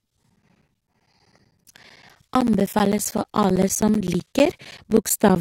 Anbefales for alle som liker bokstavelig